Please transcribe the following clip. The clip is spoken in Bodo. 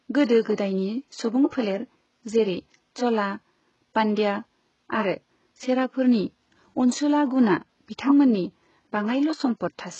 गोदो गोदायनि सुबुं फोलेर, जेरै च'ला, पान्ड्या आरो चेराफोरनि अनसुला गुना बिथांमोननि बाङाइल' सम्फद